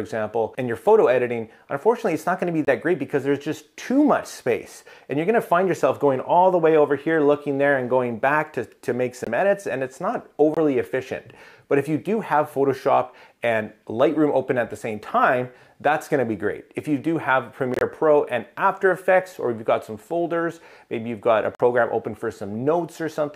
example, and your photo editing, unfortunately, it's not gonna be that great because there's just too much space. And you're gonna find yourself going all the way over here, looking there and going back to, to make some edits, and it's not overly efficient. But if you do have Photoshop and Lightroom open at the same time, that's gonna be great. If you do have Premiere Pro and After Effects, or you've got some folders, maybe you've got a program open for some notes or something,